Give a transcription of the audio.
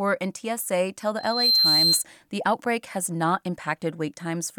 and TSA tell the LA Times the outbreak has not impacted wait times for